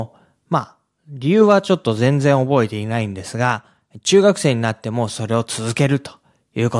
まあ、理由はちょっと全然覚えていないんですが、中学生になってもそれを続けるというこ